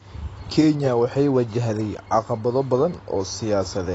Kenya waxay wajahday caqabado badan oo siyaasadeed.